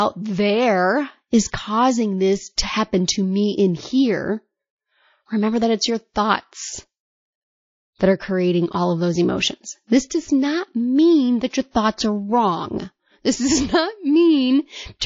out there is causing this to happen to me in here, remember that it's your thoughts that are creating all of those emotions. This does not mean that your thoughts are wrong. This does not mean